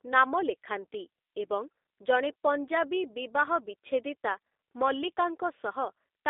ନାମ ଲେଖାନ୍ତି ଏବଂ ଜଣେ ପଞ୍ଜାବୀ ବିବାହ ବିଚ୍ଛେଦିତା, ମଲ୍ଲିକାଙ୍କ ସହ